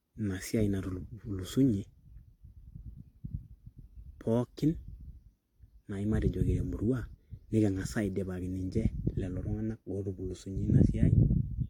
ina siai natupulusunyie pookin naai matejo emurua niking'a aidipaki lelo tung'anak ootupulusinyie ina siai